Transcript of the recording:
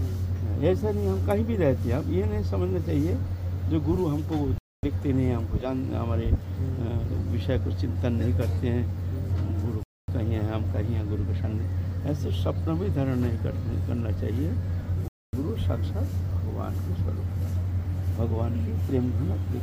ऐसा नहीं हम कहीं भी रहते हैं हम ये नहीं समझना चाहिए जो गुरु हमको देखते नहीं हमको जान हमारे हम्म। विषय को चिंतन नहीं करते हैं गुरु कहीं हैं हम कहीं हैं गुरु के सामने ऐसे सपना भी धारण नहीं कर करना चाहिए गुरु साक्षात भगवान के स्वरूप भगवान की प्रेम घनक